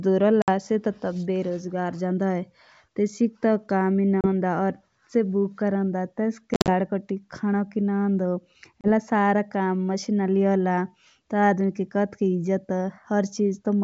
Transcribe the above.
किशनोक रोजगार नू भेटला तो किशा भूले